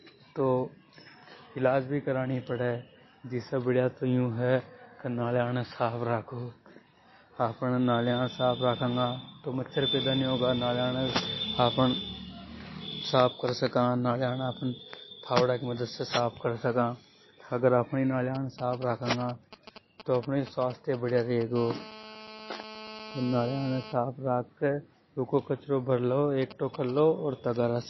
बीमार होवा जिसे बढ़िया तो उन नालियां ने साफ राखा। नालियाने आफ़न फावड़ा को सहायता से साफ कर सका। अगर आपन नालियां ने साफ रखांगा तो आपने स्वास्थ्य साव रेगो। ओर तगड़ा